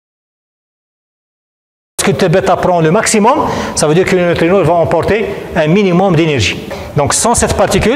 des lorsque le bêta prend le maximum, ça veut dire que le neutrino va emporter un minimum d'énergie. Donc sans cette particule,